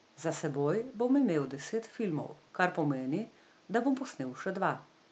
Za seboj bom imel deset filmov, kar pomeni, da bom posnel še dva.